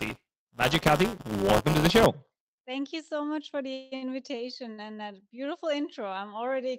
Magic Kathi, welcome to the show. Thank you so much for the invitation and that beautiful intro. I'm already